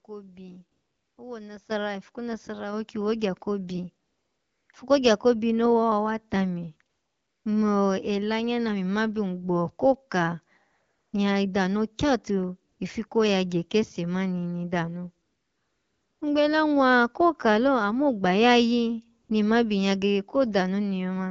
ko obi owo onasarawa ifu ko nasarawa okyi wogya ko obi ifu kogya ko obi no wa, owawa tami, mmo ela nya nami ma byun gbokoka ni ya dano kyatu ifu koyagye kese mani ni danu? Ngbela nwa ko ka lo, amma ogbayayi ni nma byinyya gege ko danu ni yoma